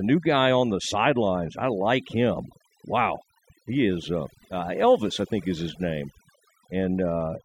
new guy on the sidelines, I like him. Wow. He is uh, uh Elvis, I think is his name and uh,